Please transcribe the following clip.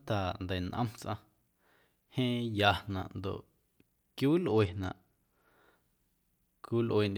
cwentaaꞌ ndeiꞌnꞌom tsꞌaⁿ jeeⁿ yanaꞌ ndoꞌ quiwilꞌuenaꞌ, quiwilꞌueeꞌndye